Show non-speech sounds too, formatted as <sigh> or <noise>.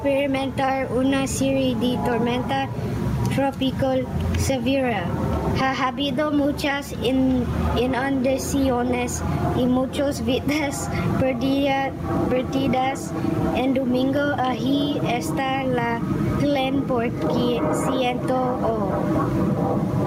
experimentar una serie de tormentas tropical severa. Ha habido muchas inundaciones y muchas vidas <laughs> perdidas, perdidas en domingo. Ahí está la plan por ciento